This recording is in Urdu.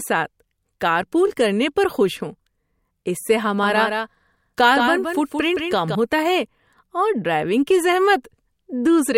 ساتھ کار پول کرنے پر خوش ہوں، اس سے ہمارا کاربن فٹ پرنٹ کم ہوتا ہے اور ڈرائیونگ کی زحمت دوسرے